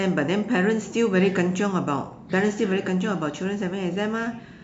but then parents still very kan-chiong about parents still very kan-chiong about children having exam mah